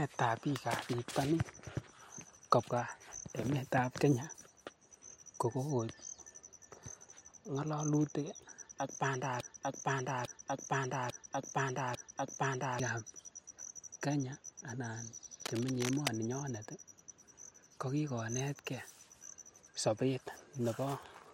ab biikab bitonin kobwa emetab Kenya ko kogoib ng'alalutik ak bandap Biikab Kenya anan chemenye emoni nyonet kogikonetkei chobet nebo